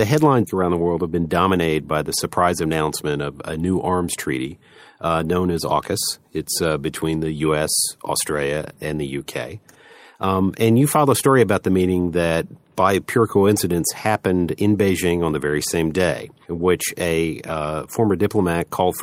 headlines around the world have been dominated by the surprise announcement of a new arms treaty uh, known as AUKUS. It's uh, between the U.S., Australia, and the U.K. Um, and you filed a story about the meeting that by pure coincidence, happened in Beijing on the very same day, in which a uh, former diplomat called for